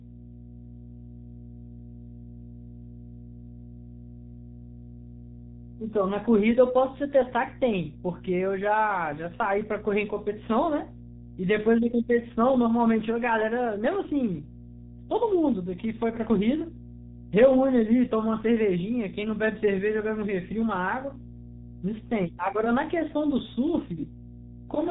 Então, na corrida eu posso te atestar que tem, porque eu já já saí para correr em competição, né? E depois da competição, normalmente a galera, mesmo assim, todo mundo daqui foi pra corrida, reúne ali, toma uma cervejinha, quem não bebe cerveja bebe um refri, uma água. Isso tem. Agora, na questão do surf, como